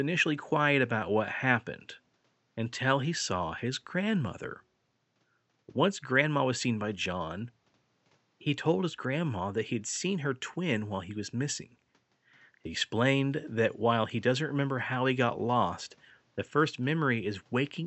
initially quiet about what happened until he saw his grandmother. Once grandma was seen by John, he told his grandma that he had seen her twin while he was missing. He explained that while he doesn't remember how he got lost, the first memory is waking